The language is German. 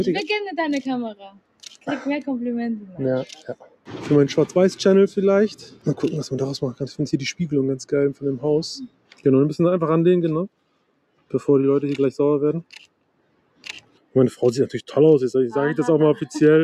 ich bekenne deine Kamera. Ich krieg mehr Komplimente. Ja, ja. Für meinen Schwarz-Weiß-Channel vielleicht. Mal gucken, was man daraus machen kann. Ich finde hier die Spiegelung ganz geil von dem Haus. Genau, ein bisschen einfach anlehnen, genau. Bevor die Leute hier gleich sauer werden. Meine Frau sieht natürlich toll aus, jetzt sage ich das auch mal offiziell.